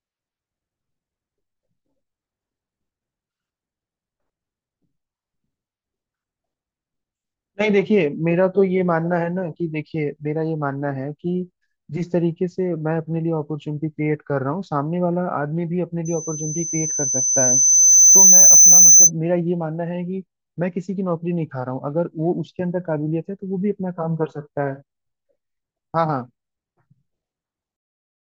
नहीं देखिए मेरा तो ये मानना है ना कि देखिए मेरा ये मानना है कि जिस तरीके से मैं अपने लिए अपॉर्चुनिटी क्रिएट कर रहा हूँ सामने वाला आदमी भी अपने लिए अपॉर्चुनिटी क्रिएट कर सकता है तो मैं अपना मतलब मेरा ये मानना है कि मैं किसी की नौकरी नहीं खा रहा हूँ अगर वो उसके अंदर काबिलियत है तो वो भी अपना काम कर सकता है हाँ हाँ